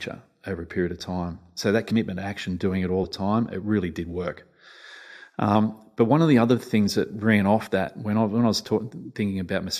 nature over a period of time. So that commitment to action, doing it all the time, it really did work. Um, but one of the other things that ran off that when I, when I was ta- thinking about my